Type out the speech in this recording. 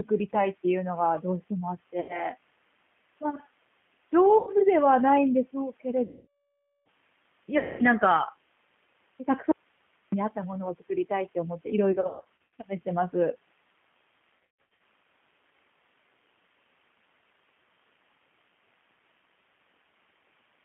作りたいっていうのがどうしてもあって、まあ、上手ではないんでしょうけれやなんか、下手くそに合ったものを作りたいって思って、いろいろ試してます。